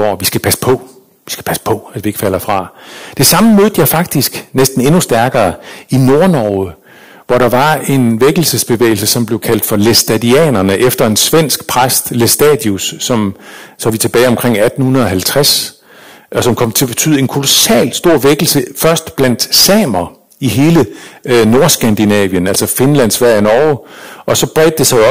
går. Vi skal passe på. Vi skal passe på, at vi ikke falder fra. Det samme mødte jeg faktisk næsten endnu stærkere i Nordnorge, hvor der var en vækkelsesbevægelse, som blev kaldt for Lestadianerne, efter en svensk præst, Lestadius, som så er vi tilbage omkring 1850, og som kom til at betyde en kolossal stor vækkelse, først blandt samer i hele øh, Nordskandinavien, altså Finland, Sverige og Norge, og så bredte det sig jo